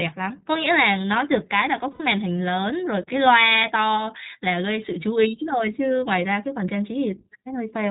đẹp lắm có nghĩa là nói được cái là có màn hình lớn rồi cái loa to là gây sự chú ý thôi chứ ngoài ra cái phần trang trí thì thấy hơi fail